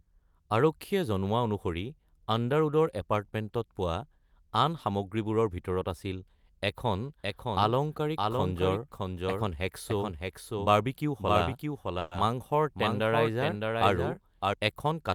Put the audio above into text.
আৰক্ষীয়ে জনোৱা অনুসৰি আণ্ডাৰউডৰ এপাৰ্টমেণ্টত পোৱা আন সামগ্ৰীবোৰৰ ভিতৰত আছিল এখন আলংকাৰিক খঞ্জৰ, এখন হেকচ', বাৰবিকিউ শলা, মাংসৰ টেণ্ডাৰাইজাৰ আৰু এখন